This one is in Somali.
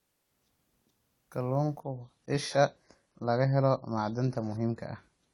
Kalluunku waa isha laga helo macdanta muhiimka ah.